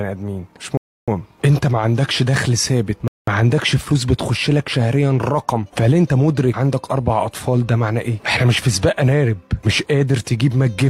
ادمين مش مهم انت ما عندكش دخل ثابت ما عندكش فلوس بتخش لك شهريا رقم فهل انت مدرك عندك اربع اطفال ده معناه ايه احنا مش في سباق انارب مش قادر تجيب ما